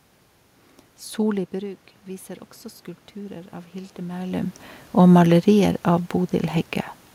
Soli Brug viser også skulpturer av Hilde Mæhlum og malerier av Bodil Heggø.